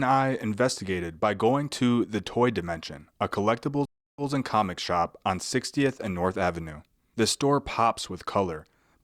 I investigated by going to The Toy Dimension, a collectibles and comic shop on 60th and North Avenue. The store pops with color,